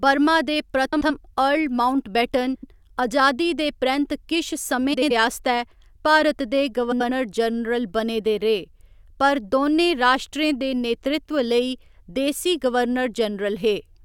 Burma दे प्रथम earl Mountbatten, अजादी दे परैंत्त किश समें दे आस्तै भारत दे गवर्नर जनरल बने दे रेह्, पर दोनें राश्ट्रें दे नेतृत्व लेई देसी गवर्नर जनरल हे।